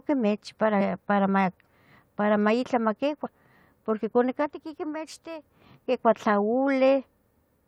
quimichi para para para ma itlah maquicua, porqui cua quicatqui quiquimichti quicua tlaoleh,